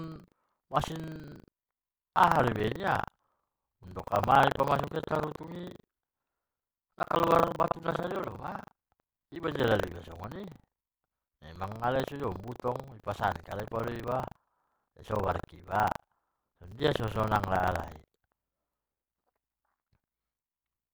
aha doma baen ia, adong ma naipamasuk nia do tarutung i nakaluar tinggal batu na sajo doma, ibantong nanggi lalu iba soni memang halai sajo butong un opasan halai sian iba sobar iba bia so sonang lala halai,